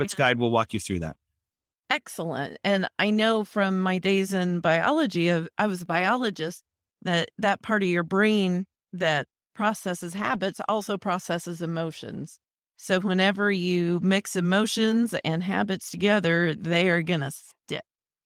guide will walk you through that excellent. And I know from my days in biology, of I was a biologist, that that part of your brain that processes habits also processes emotions. So whenever you mix emotions and habits together, they are going to stick.